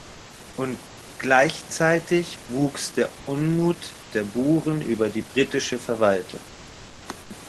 Gleichzeitig wuchs der Unmut der Buren über die britische Verwaltung.